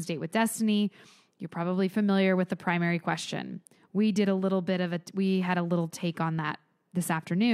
Date with Destiny, you're probably familiar with the primary question. We did a little bit of a, we had a little take on that this afternoon,